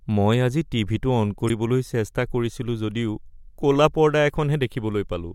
মই আজি টিভিটো অন কৰিবলৈ চেষ্টা কৰিছিলোঁ যদিও ক’লা পৰ্দা এখনহে দেখিবলৈ পালোঁ।